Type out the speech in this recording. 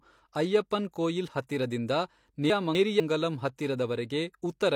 ಅಯ್ಯಪ್ಪನ್ಕೋಯಿಲ್ ಹತ್ತಿರದಿಂದ ನೇರಿಯಾಮಂಗಲಂ ಹತ್ತಿರದವರೆಗೆ ಉತ್ತರಕ್ಕೆ